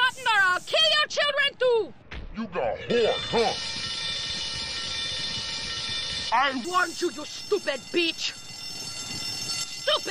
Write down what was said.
button or I'll kill your children too! You got heart, huh? I warned you, you stupid bitch! Stupid